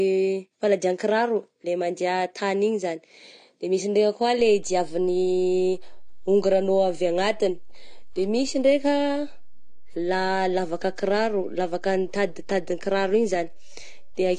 faladian-kiraro le mandiha tagny iny zagny, de misy ndraika koa le diavin'ny hongoranao avy anatigny, de misy ndraika la-lavaka kiraro, lavaka ny taditadin'ny kiraro igny zagny, de